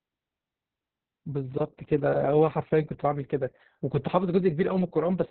بالظبط كده هو حرفيا كنت بعمل كده وكنت حافظ جزء كبير قوي من القرآن بس